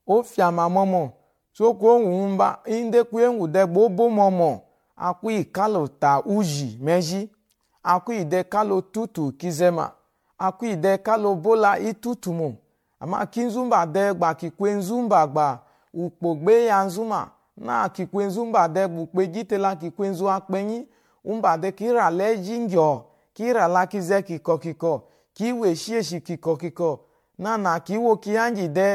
oó fyàmà mɔmɔ̀, só kwuwó ŋgwù umba, ń dé kwúyè úŋgwù dɛɛ gbá ó bó mɔmɔ̀ a kwu íyì ká la ɔ̀ tà úzhì mɛ́zhí, a kwu íyì dɛɛ ká la o tútù kizɛ mà. a kwu íyì dɛɛ ká la o bó la ítútùmò ama kínzú bà dɛɛ bà kì kwu enzu úmbà gbà ùkpò gbà é ya nzú mà, nâ kì kwu enzu úmbà dɛɛ gbà ùkpò e gyí te la kì kwu enzu wakpɛnyí, úmbà dɛɛ kí rà la ɛ́zhí ŋgyɔ̀ɔ̀, kí rà la kinzɛ kìkɔ̀ kìkɔ̀, kií wo èshêshì kìkɔ̀ kìkɔ̀, nânà kǐ wo kyiya íŋgyì dɛɛ